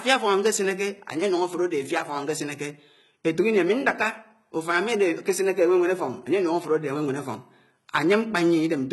áfóñ. ányé ánùñ áfòrò ádé áñwéwén àfóñ. ànyé ámkpá ñyíen idóm